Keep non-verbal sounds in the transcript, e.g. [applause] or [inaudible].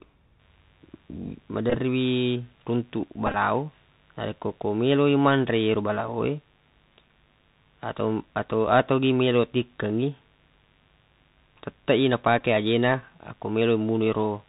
[hesitation] maderri wi runtuq balao narekko ko meloq i manre i ero balao we ato- ato- ato gi meloq tikkengngi tetteq i napake aje na akko meloq munoi ero